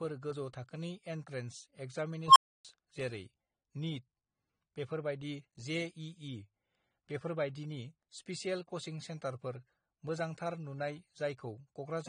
गोजौ थाखोनि entrance (entrance) examinations (examinations) जेरै - निट (NEET), बेफोरबायदि जेइइ (JEE) बेफोरबायदिनि स्पिसियेल क'चिं सेन्टारफोर (special coaching center), मोजांथार नुनाय जायखै क'क्राझाराव